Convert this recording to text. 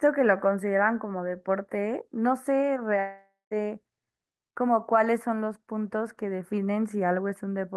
que lo consideran como deporte. No sé realmente como cuáles son los puntos que definen si algo es un deporte